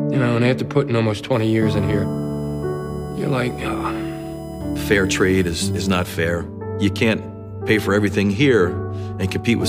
You know, and after putting almost 20 years in here, you're like, oh. Fair trade is, is not fair. You can't pay for everything here and compete with